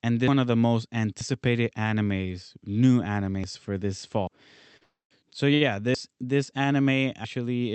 and this one of the most anticipated animes, new animes for this fall. So yeah, this this anime actually